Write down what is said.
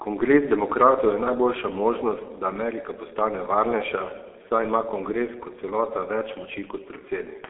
Kongres demokratov je najboljša možnost, da Amerika postane varnejša, saj ima kongres kot celota več moči kot predsednik.